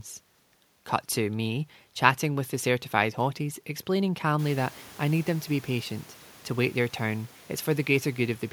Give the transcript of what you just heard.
once. Cut to me, chatting with the certified hotties, explaining calmly that I need them to be patient, to wait their turn, it's for the greater good of the